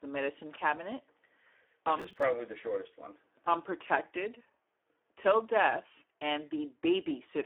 the medicine cabinet, which um, is probably the shortest one. Unprotected, um, Till Death, and the Babysitter